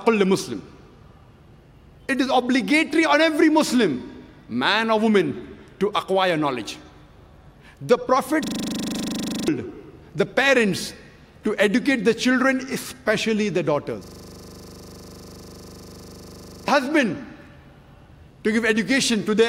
kulli Muslim. It is obligatory on every Muslim, man or woman, to acquire knowledge. The Prophet told the parents to educate the children, especially the daughters. husband to give education to their